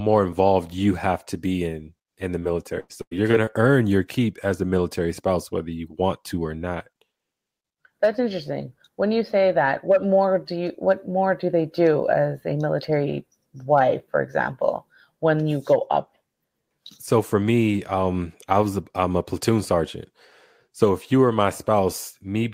more involved you have to be in in the military. So you're going to earn your keep as a military spouse whether you want to or not. That's interesting. When you say that, what more do you what more do they do as a military wife, for example, when you go up so for me, um, I was a, I'm a platoon sergeant. So if you were my spouse, me